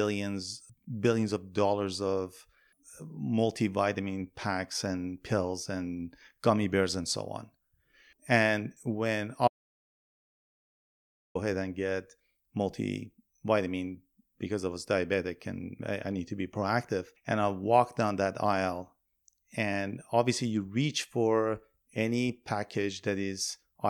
billions, billions of dollars of multivitamin packs and pills and gummy bears and so on. And when I go ahead and get multivitamin because I was diabetic and I, need to be proactive, and I walked down that aisle, and obviously you reach for any package that is eye